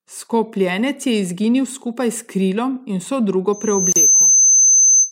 Skopljenec je izginil skupaj s krilom in vso drugo preobleko.